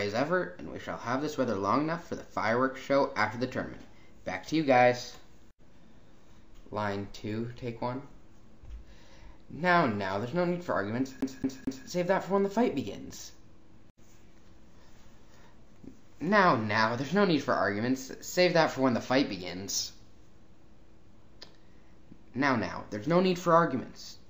as ever, and we shall have this weather long enough for the fireworks show after the tournament. Back to you guys. Line 2, take 1. Now, now, there's no need for arguments. Save that for when the fight begins. Now, now, there's no need for arguments. Save that for when the fight begins. Now, now, there's no need for arguments.